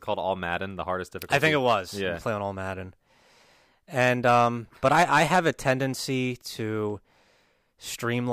called All Madden? The hardest difficulty. I think it was. Yeah, play on All Madden. And um, but I, I have a tendency to streamline